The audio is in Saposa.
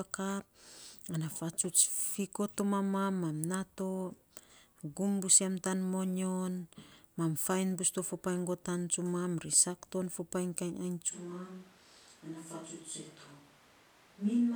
fakap, ana fatsuts fikoo to mamam ma naa to, gum busem tan moyon, mam fainy to fo painy gotan tsumam, risak to fo painy kainy ainy tsumam, an a fatsuts tsue to min